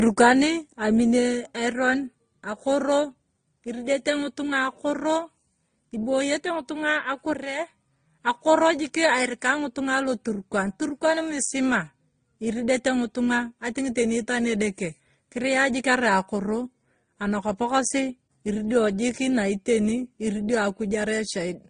turkani amini eron, akoro, mdete ng’itung a akoro, iboyete ng’itung’a akure, akoro jiki erika ng’itung’a aloturkan, turkan musima, iridete ng’itunga, atingi teni itaan edeke kiria jik arai akoro. Anakop kosi eridio jikna iteni, iridio akuj arai eshaid,